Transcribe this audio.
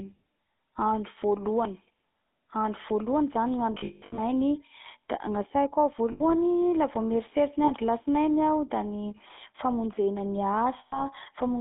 andro voalohany andro voalohany zany andro latsinainy da gnatsaiko ao voalohany la vo mieritseritsy andro latsinainy aho da ny famonjena ny asa